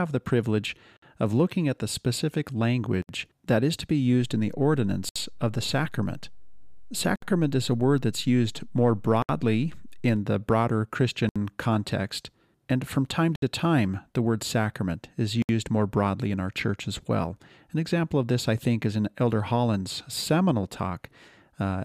the privilege of looking at the specific language that is to be used in the ordinance of the sacrament. Sacrament is a word that's used more broadly in the broader Christian context. And from time to time, the word sacrament is used more broadly in our church as well. An example of this, I think, is in Elder Holland's seminal talk uh,